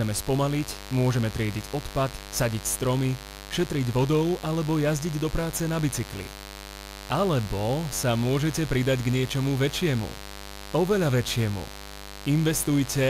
spomaliť, môžeme triediť odpad, sadiť stromy, šetriť vodou alebo jazdiť do práce na bicykli. Alebo sa môžete pridať k niečomu väčšiemu. Oveľa väčšiemu. Investujte